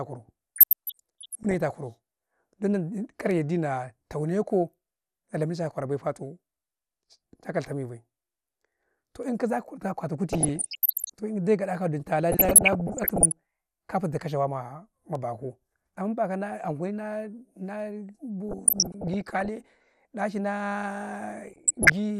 a kwarau, yare tu a kwarau, kar ci yar ɗi tau nau kau na la nice ki a kwarau ba toh ca kai tami bay, to in ka zakatau a kata kuti yee, toh, Ndai, gaɗa tala dai na 'ya tum kata kas sawaa baku, amman bakau na yee, an kuni, na boogii kale, ɗaci naa